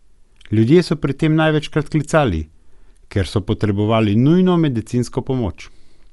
Ljudje so pri tem največkrat klicali, ker so potrebovali nujno medicinsko pomoč.